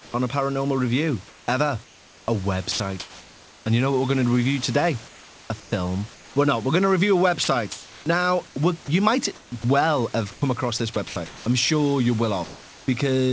on a paranormal review? Ever? A website. And you know what we're going to review today? a film. We're not. We're going to review a website. Now, you might well have come across this website. I'm sure you will have, because